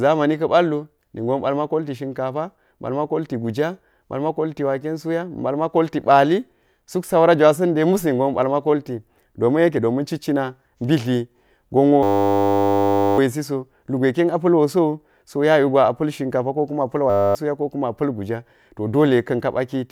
zamani ka̱ balwu ningo ma̱ ɓal ma kolti shinka, ma̱ ɓalma kolti guja, ma̱ balma kolti wake suya, ma̱ balma kolti baali, suk saura jwasa̱n de mas ningo ma̱ ɓalma kolti domin yeke domin citcina mbitliwi gonwo wesiso lugwe ka̱ yen a pa̱l woo so wu so yayiwu gwa a pa̱l shinkafa kokuma a pa̱l waken suya ko kuma a pa̱l cinya to dole yekkar ka ɓaki ka bakiti